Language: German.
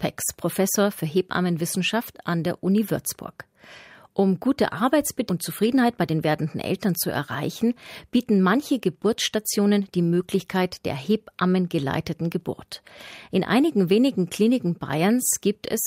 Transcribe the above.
Pex, Professor für Hebammenwissenschaft an der Uni Würzburg. Um gute Arbeitsbedingungen und Zufriedenheit bei den werdenden Eltern zu erreichen, bieten manche Geburtsstationen die Möglichkeit der hebammengeleiteten Geburt. In einigen wenigen Kliniken Bayerns gibt es